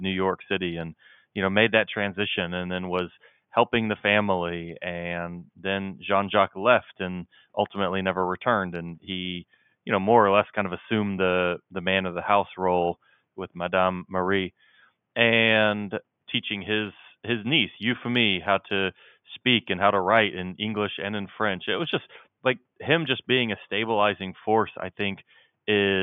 New York City and, you know, made that transition and then was helping the family. And then Jean Jacques left and ultimately never returned. And he, you know, more or less kind of assumed the the man of the house role with Madame Marie. And teaching his his niece me how to speak and how to write in english and in french it was just like him just being a stabilizing force i think is